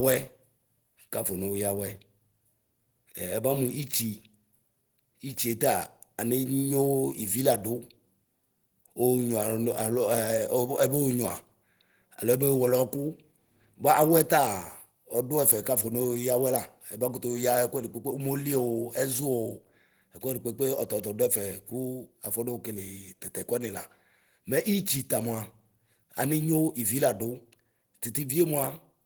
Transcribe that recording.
awɛ kafonooyɣwɛ; ɛɛ ɛbamu itsi; itsietea aneenyo ivi oonyuia nu alo abuonyuia, aloɛboo weleɛku; bua awɛtaa ɔduɛfɛ kafonooyɣwɛ la. Ɛba kutuooyɣ ɛkuɛdi kpekpe umolio ɛʒuo, ɛkuɛdi kpekpe ɔtɔtɔ ɔduɛfɛ Ku afonoʋ kelee tatɛku amila. Mɛ itsi tamua anenyo iviladu; titivie mua,